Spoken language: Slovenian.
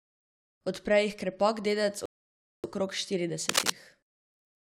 Odpre jih krepak dedec okrog štiridesetih.